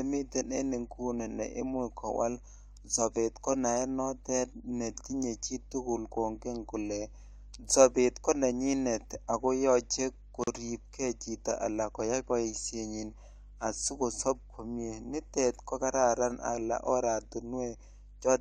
nemiten en ing'uni neimuche kowal konaet notet netinye chitukul kong'en kolee sobet konenyinet ako yoche koriipke chito alaa koyai boishenyin asikosob komnye, nitet ko kararan alaa oratinwek chotet